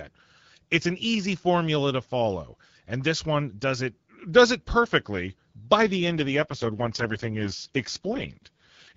that. It's an easy formula to follow, and this one does it does it perfectly by the end of the episode once everything is explained.